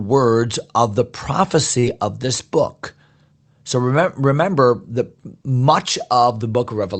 words of the prophecy of this book. So remember, remember that much of the book of